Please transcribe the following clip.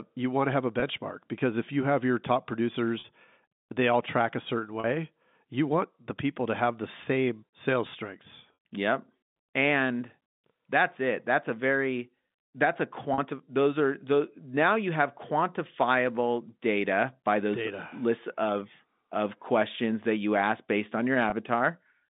you want to have a benchmark because if you have your top producers, they all track a certain way, you want the people to have the same sales strengths. Yep. And that's it. That's a very that's a quantum those are the. now you have quantifiable data by those data. lists of of questions that you ask based on your avatar.